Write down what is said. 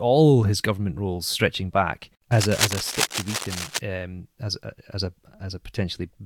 all his government roles stretching back as a as a stick to beat him um, as a, as a as a potentially